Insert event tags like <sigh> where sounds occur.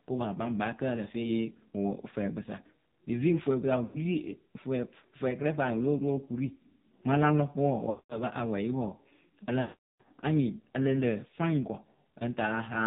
kopa baŋba kǝ ǝlǝ feyee wʊ ɨfwɛɛkpɨ sa ɖevie wʊfwɛɛkpɨ sa <hesitation> fwɛ fwɛkɨrɛŋ kanyɩŋ wɨ lóo ru okuri maŋ alalɔkpɨ wɔɔ wǝ ǝ pɨ apwɛyɩ wɔɔ ala anyiŋ ǝ lǝ lǝ fanyɩŋ kɔa ǝŋ ta haa